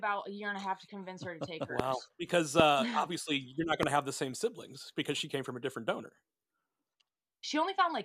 about a year and a half to convince her to take her. wow. Because uh, obviously you're not going to have the same siblings because she came from a different donor. She only found like